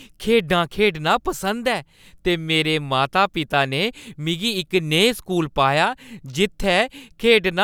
खेढां खेढना पसंद ऐ ते मेरे माता-पिता ने मिगी इक नेहे स्कूल पाया जित्थै खेढना